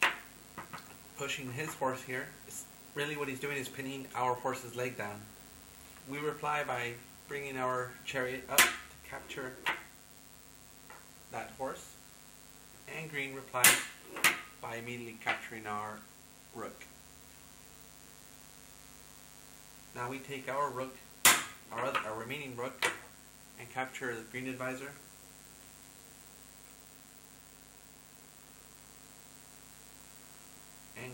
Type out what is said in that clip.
pushing his horse here. It's really what he's doing is pinning our horse's leg down. We reply by bringing our chariot up to capture horse, and Green replies by immediately capturing our rook. Now we take our rook, our, other, our remaining rook, and capture the green advisor. And